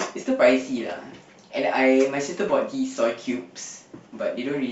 it's too pricey lah and I my sister bought tea soil cubes but they don't really